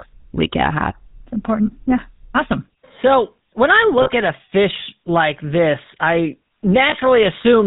week and a half important. Yeah. Awesome. So when I look at a fish like this, I naturally assume